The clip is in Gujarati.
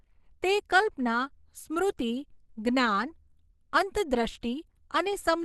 તે કલ્પના, સ્મૃતિ, જ્ઞાન, અંતદ્રષ્ટિ, અને